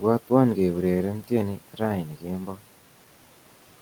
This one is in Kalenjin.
ibwotwon keureren tieni raini kemboi